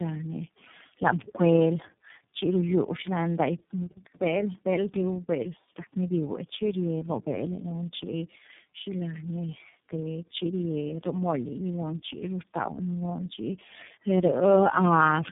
ni, lan bcuel xiru giu xilani ndai bel-bel riw bel, rack ni bigwechi rie do bel lo ni chi xilani este tchi rie do moly gy lon chiru rtaw nu lony tchi de rh